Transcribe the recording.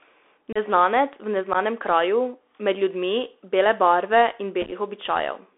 Neznanec v neznanem kraju, med ljudmi bele barve in belih običajev.